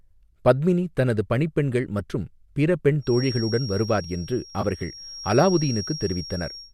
பத்மினி தனது பணிப்பெண்கள் மற்றும் பிற பெண் தோழிகளுடன் வருவார் என்று அவர்கள் அலாவுதீனுக்கு தெரிவித்தனர்.